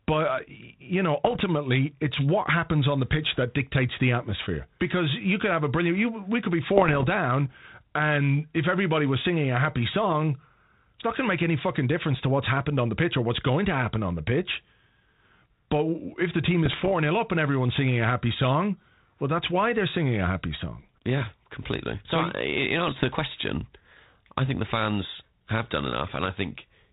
but, uh, you know, ultimately, it's what happens on the pitch that dictates the atmosphere. Because you could have a brilliant, you, we could be 4 0 down, and if everybody was singing a happy song, it's not going to make any fucking difference to what's happened on the pitch or what's going to happen on the pitch. But if the team is 4 0 up and everyone's singing a happy song, well, that's why they're singing a happy song. Yeah, completely. So, so in answer to the question, I think the fans have done enough. And I think,